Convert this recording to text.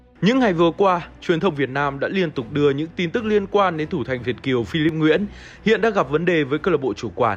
Những ngày vừa qua, truyền thông Việt Nam đã liên tục đưa những tin tức liên quan đến thủ thành Việt Kiều Philip Nguyễn hiện đang gặp vấn đề với câu lạc bộ chủ quản